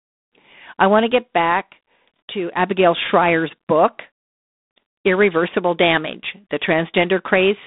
I want to get back to Abigail Shrier's book, Irreversible Damage The Transgender Craze